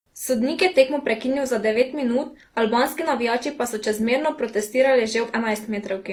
Sodnik je tekmo prekinil za devet minut, albanski navijači pa so čezmerno protestirali že ob enajstmetrovki.